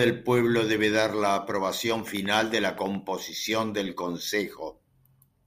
del Pueblo debe dar la aprobación final de la composición del Consejo.